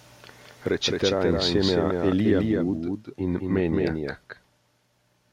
Reciterà insieme a Elijah Wood in "Maniac".